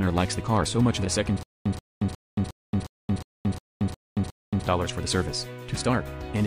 owner likes the car so much the second for the service, to start, and